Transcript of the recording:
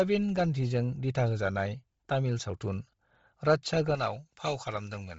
प्रवीण गांधीजों दिथाहोजानाय तामिल सावथुन रत्चागनआव फाव खालामदोंमोन।